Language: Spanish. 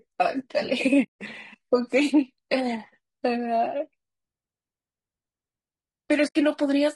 Ay, dale. Ok. Ah, Pero es que no podrías